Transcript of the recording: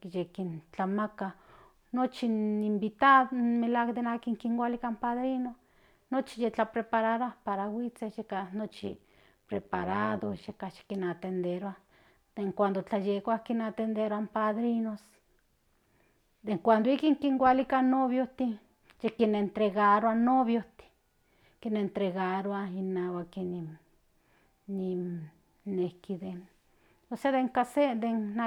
yekintlamaka nochi in invitados melahuak den nikan kualika in padrinos para noshtin yeka preparado noshtin kinatenderua den cuando tlayekua kinatenderua in padrinos den cuando ikin kinhualika in niviotin yekenetregarua in noviotin inahuak nin ósea den